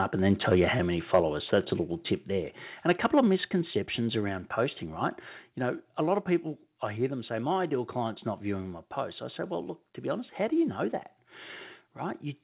up and then tell you how many followers. So that's a little tip there. And a couple of misconceptions around posting, right? You know, a lot of people, I hear them say, my ideal client's not viewing my posts. I say, well, look, to be honest, how do you know that? right? You